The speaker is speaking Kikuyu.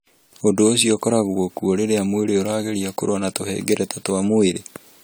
Ũndũ ũcio ũkoragwo kuo rĩrĩa mwĩrĩ ũrageria kũrũa na tũhengereta twa mwĩrĩ.